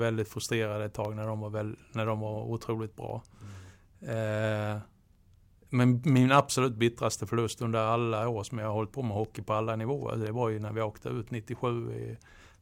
väldigt frustrerad ett tag när de var, väl, när de var otroligt bra. Mm. Eh, men min absolut bittraste förlust under alla år som jag har hållit på med hockey på alla nivåer, det var ju när vi åkte ut 97 i